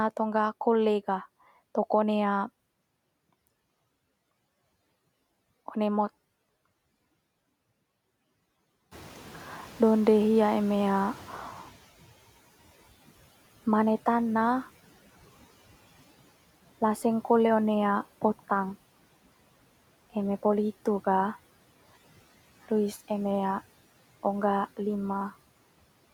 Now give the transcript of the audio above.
tong gah kole gah toko one. Donde hia eme mane tana laseng kole one potang. Eme poli hitu gah, ruis eme.